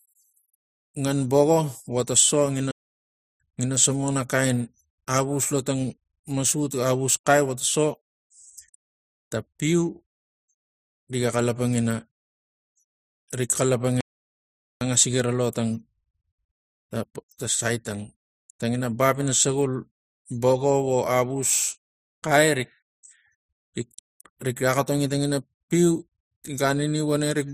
ngan bogo vo ta so ngina ngina so manakain avus lo tang masut ga avus xai vo ta so tang piu riga xala pang ina rik xalapang in rik angasikinia lo tang sait ang. Tangina bup ina sagul bogo vo axus xai rik- rik rik- rik axotongi tangina piu ganini voneng rik